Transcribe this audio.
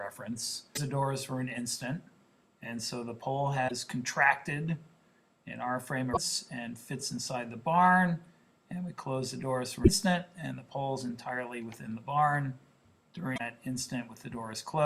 reference. the doors for an instant. And so the pole has contracted in our frame reference and fits inside the barn. And we close the doors for instant, and the pole is entirely within the barn during that instant with the doors